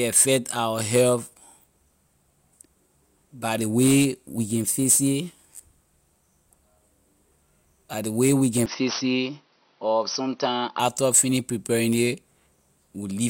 affect our health by ley way we can fix it by ley way we can fix it or sometime after finish preparing it we leave